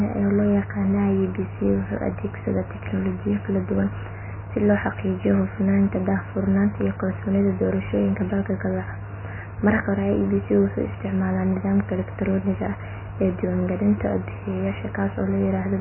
oo loo yaqaan IEBC, wuxuu adeegsadaa teknoolojiyado kala duwan si loo xaqiijiyo hufnaanta, daahfurnaanta iyo kalsoonida doorashooyinka dalka ka dhaca. Marka hore IEBC wuxuu isticmaalaa nidaamka elektaroonigga ah ee diiwaangelinta codbixiyayaasha kaas oo la yiraahdo